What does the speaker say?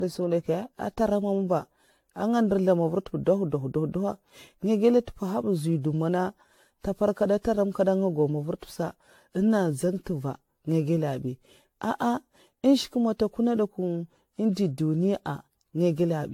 guiya